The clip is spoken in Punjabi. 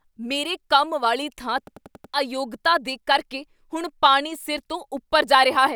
ਮੇਰੇ ਕੰਮ ਵਾਲੀ ਥਾਂ ਅਯੋਗਤਾ ਦੇ ਕਰਕੇ ਹੁਣ ਪਾਣੀ ਸਿਰ ਤੋਂ ਉੱਪਰ ਜਾ ਰਿਹਾ ਹੈ।